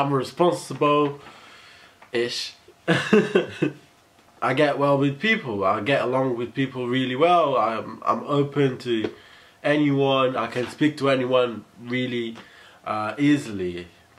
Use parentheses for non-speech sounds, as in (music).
I'm responsible-ish. (laughs) I get well with people. I get along with people really well. I'm I'm open to anyone. I can speak to anyone really uh, easily.